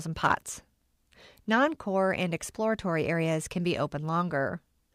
pots. Non core and exploratory areas can be open longer.